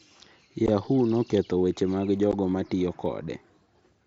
Yahoo noketho weche mag jogo matiyo kode